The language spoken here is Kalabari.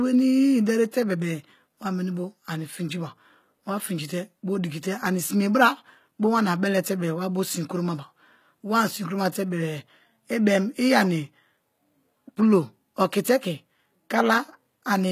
wenii derite bebe-e wa meni bo ani finjiba wa finjite bo diki te ani sime bra bo wana belete-e wa bo sin kromaba, wa ani sinkromate be-e, i beem i ani pulo okite ke ani